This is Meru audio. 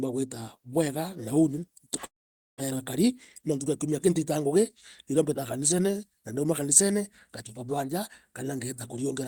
gwita bwega na uu niu ntuku iithairwa ikari, no ntuku ya kiumia aki ntitaa ngugi nirio mbitaa kanisene na ndauma kanisene ngachoka bwa nja kana ngeeta kuriungira